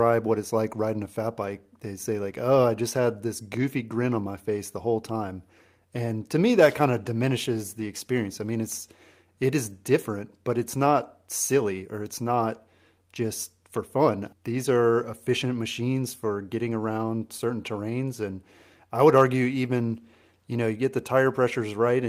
what it's like riding a fat bike, they say, like, oh, I just had this goofy grin on my face the whole time. And to me, that kind of diminishes the experience. I mean, it's, it is different, but it's not silly or it's not just for fun. These are efficient machines for getting around certain terrains. And I would argue, even you know, you get the tire pressures right